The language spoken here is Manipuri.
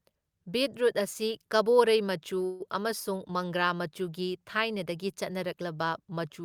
ꯕꯤꯠꯔꯨꯠ ꯑꯁꯤ ꯀꯕꯣꯔꯩ ꯃꯆꯨ ꯑꯃꯁꯨꯡ ꯃꯪꯒ꯭ꯔꯥ ꯃꯆꯨꯒꯤ ꯊꯥꯏꯅꯗꯒꯤ ꯆꯠꯅꯔꯛꯂꯕ ꯃꯆꯨ